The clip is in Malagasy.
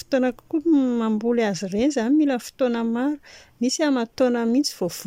fotoana kokoa ny mamboly azy ireny izany mila fotoana maro, misy aman-taonany mihintsy vao